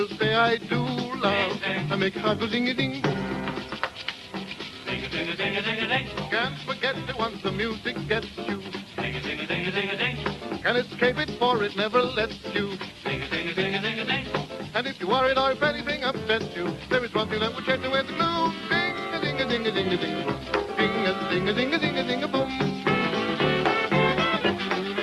say, I do love. I make her go ding a ding. Can't forget it once the music gets you. Can escape it for it never lets you. And if you're worried or if anything upsets you, there is one thing that will change the way the gloom. Ding a ding a ding a ding a ding. Ding a ding a ding a ding.